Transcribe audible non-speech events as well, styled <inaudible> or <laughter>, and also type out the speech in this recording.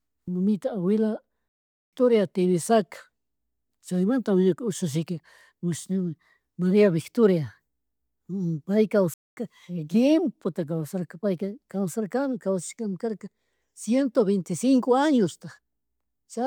mamita abuela Victoria Tenesaca, chaymantami ñuka ushushika <hesitation> Marìa Victoria <hesitation> pay kawsarka tiempota kawsarka payka kawsarkami, kawsashkamikarka ciento veinte y cinto añosta